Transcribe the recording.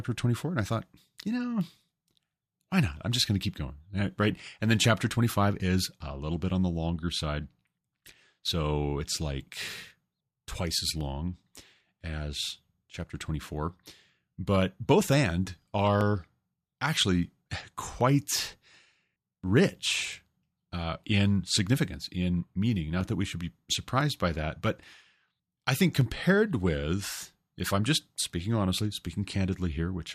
24 and I thought, you know, why not? I'm just going to keep going. Right. And then chapter 25 is a little bit on the longer side. So it's like twice as long as chapter 24. But both and are actually quite rich uh, in significance, in meaning. Not that we should be surprised by that, but I think compared with, if I'm just speaking honestly, speaking candidly here, which